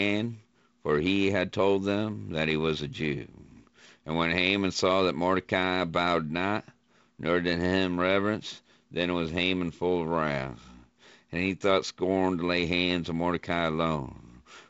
stand, for he had told them that he was a Jew. And when Haman saw that Mordecai bowed not, nor did him reverence, then was Haman full of wrath. And he thought scorn to lay hands on Mordecai alone,